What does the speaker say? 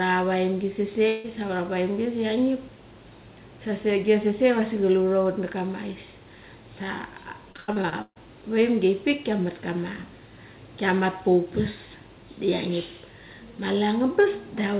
nga vaemgi sasei. Sa ura vaemgi sa kia ngip. Sasik agi sesei diwa kaluvra ut navat kama ais. Dak kama vaemgi avaik pik di kiamat pra ut vas di chia ngip. Mali angabas da